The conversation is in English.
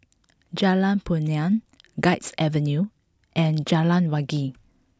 Jalan Punai Guards Avenue and Jalan Wangi